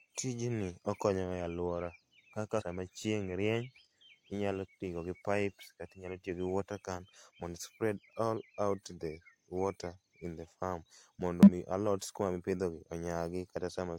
Tijni okonyo wa e aluora. Kaka sama chieng' rieny inyalo toyo gi pipes kata inyalo tiyo gi water camp mondo i spread all out the water in the farm mondo mi alot skuma mipidho ni onyagi kata sama